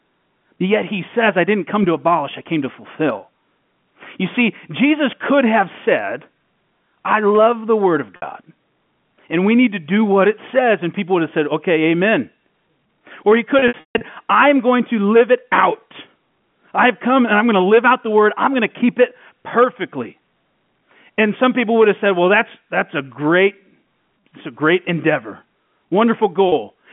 But yet he says, I didn't come to abolish, I came to fulfill. You see, Jesus could have said, I love the Word of God. And we need to do what it says. And people would have said, okay, amen. Or he could have said, I'm going to live it out. I've come and I'm going to live out the word. I'm going to keep it perfectly. And some people would have said, well, that's, that's a great, it's a great endeavor. Wonderful goal.